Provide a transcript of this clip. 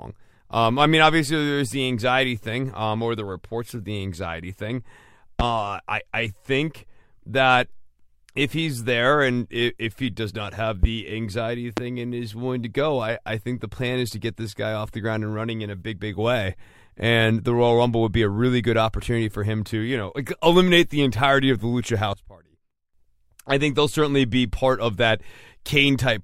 Um, I mean, obviously, there's the anxiety thing um, or the reports of the anxiety thing. Uh, I, I think that if he's there and if, if he does not have the anxiety thing and is willing to go, I, I think the plan is to get this guy off the ground and running in a big, big way and the Royal Rumble would be a really good opportunity for him to, you know, eliminate the entirety of the Lucha House Party. I think they'll certainly be part of that Kane type